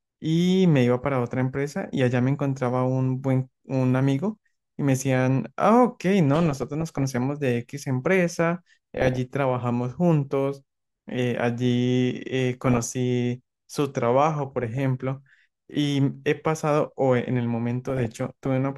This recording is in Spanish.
y me iba para otra empresa y allá me encontraba un buen un amigo y me decían, ah, ok, no, nosotros nos conocemos de X empresa, eh, allí trabajamos juntos, eh, allí eh, conocí su trabajo, por ejemplo, y he pasado, o en el momento, de hecho, tuve una